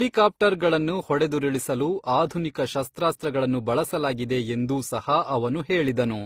ಹೆಲಿಕಾಪ್ಟರ್ಗಳನ್ನು ಹೊಡೆದುರುಳಿಸಲು ಆಧುನಿಕ ಶಸ್ತ್ರಾಸ್ತ್ರಗಳನ್ನು ಬಳಸಲಾಗಿದೆ ಎಂದೂ ಸಹ ಅವನು ಹೇಳಿದನು.